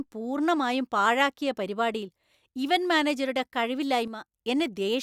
പൂർണ്ണമായും പാഴാക്കിയ പരിപാടിയിൽ ഇവന്‍റ് മാനേജരുടെ കഴിവില്ലായ്മ എന്നെ ദേഷ്യം